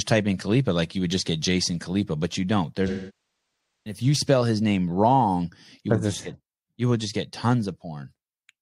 type in Khalipa, like you would just get Jason Khalipa, but you don't. There's you spell his name wrong, you will just get you will just get tons of porn.